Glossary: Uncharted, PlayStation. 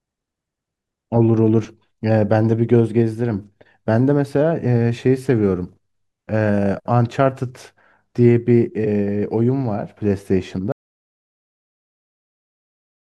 Olur olur. Ee, ben de bir göz gezdiririm. Ben de mesela e, şeyi seviyorum. Ee, Uncharted diye bir e, oyun var PlayStation'da.